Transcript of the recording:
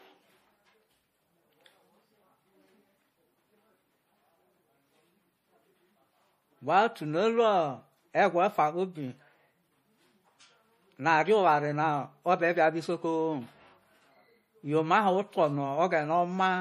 whai otu no̠ o̠ ro̠ e̠gwo o̠fa kpobi no̠ orie oware no obe via evao isoko no yo mai ho̠ oto̠ o̠ghe̠ne̠ oma